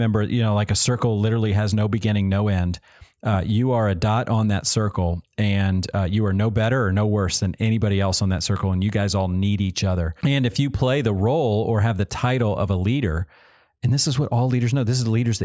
remember, you know, like a circle literally has no beginning, no end uh, you are a dot on that circle and uh, you are no better or no worse than anybody else on that circle. And you guys all need each other. And if you play the role or have the title of a leader, and this is what all leaders know. This is the leaders